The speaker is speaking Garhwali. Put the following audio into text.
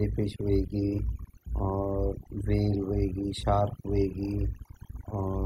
मछली, बोई, कवई।